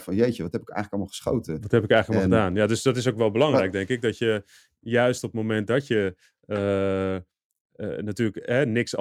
van jeetje, wat heb ik eigenlijk allemaal geschoten? Wat heb ik eigenlijk allemaal gedaan? Ja, dus dat is ook wel belangrijk, denk ik. Dat je juist op het moment dat je natuurlijk niks